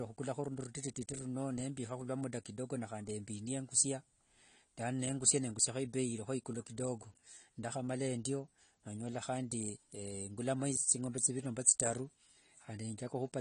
hukulaho rundu rutitititi runo, nembikha hulwo muda kidogo, nehandi embinyia engusia lano nengusia, nengusiaho ibei iriho ekulu kidogo. Ndahamala endio nonyola handi engulamo tsing'ombe tsiviri nomba tsitaru, handi echaka hupa